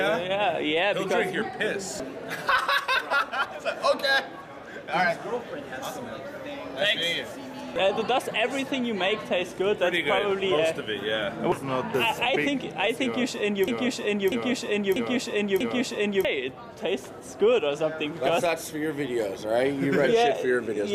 yeah. Yeah, yeah. He'll because drink your piss. okay. All right. His girlfriend has awesome. Thanks. Uh, does everything you make taste good. That's good. probably most uh, of it. Yeah, it's not this I, I think I think you should, in your "Hey, it tastes good" or something. that's, that's for your videos, right? You write yeah, shit for your videos. Yeah.